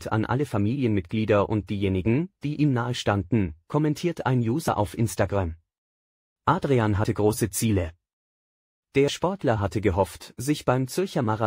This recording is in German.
an alle Familienmitglieder und diejenigen, die ihm nahestanden, kommentiert ein User auf Instagram. Adrian hatte große Ziele. Der Sportler hatte gehofft, sich beim Zürcher